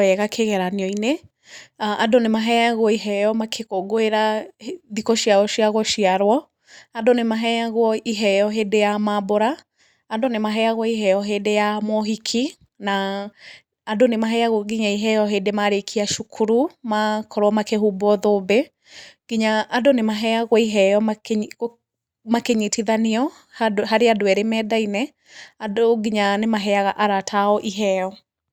wega kĩgeranio-inĩ, andũ nĩ maheagwo iheo makĩkũngũĩra thikũ ciao cia gũciarwo, andũ nĩ maheagwo iheo hĩndĩ ya mabũra, andũ nĩ maheagwo iheo hĩndĩ ya mohiki, na andũ nĩ maheagwo nginya iheo hĩndĩ marĩkia cukuru makĩhumbwo thũmbĩ, nginya andũ nĩ maheagwo iheo makĩnyitithanio harĩ andũ erĩ mendaine, andũ nginya nĩ maheaga arata ao iheo.